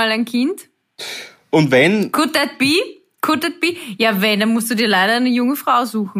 ein Kind. Und wenn. Could that be? Could that be? Ja, wenn, dann musst du dir leider eine junge Frau suchen.